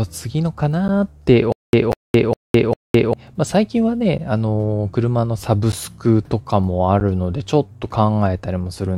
次のかなって思まあ、最近はね、あのー、車のサブスクとかもあるので、ちょっと考えたりもする